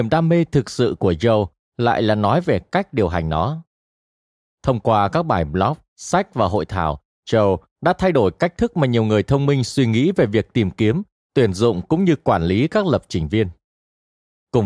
đam mê thực sự của Joe lại là nói về cách điều hành nó. Thông qua các bài blog, sách và hội thảo, Joe đã thay đổi cách thức mà nhiều người thông minh suy nghĩ về việc tìm kiếm, tuyển dụng cũng như quản lý các lập trình viên. Cùng